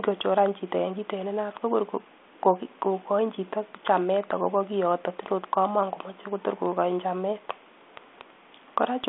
kochora chito kit en inat ko kor ko kokoin chito chamet akobo kiiton matin ot komo komoche Kotor kokoin chamet. Koraa